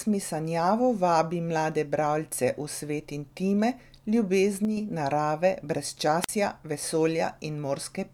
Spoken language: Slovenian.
sanjavo vabi mlade bralce v svet intime, ljubezni, narave, brezčasja, vesolja in morske